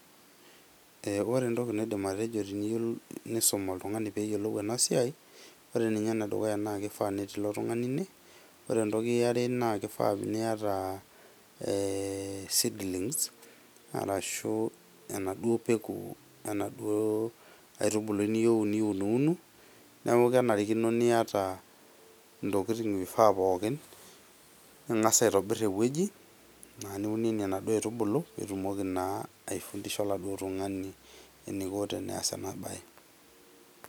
Ee ore entoki naidim atejo teniyieu nisum oltungani peyiolou ena siai Ore ninye ene dukuya naa kifaa peeti ilo tungani ine, ore entoki aere naa kifaa niata seedlings arashu enaduo peku enaduoo aitubului niyieuu niununu . Niaku kenarikino niata ntokitin naifaa poookin ,ingas aitobir ewueji aa niunienie inaduo aitubulu , nitumoki naa aifundisha oladuoo tungani eneiko teneas ena bae.